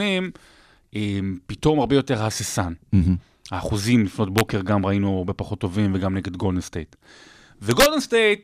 um, פתאום הרבה יותר הססן. Mm-hmm. האחוזים לפנות בוקר גם ראינו הרבה פחות טובים וגם נגד גולדן סטייט. וגולדן סטייט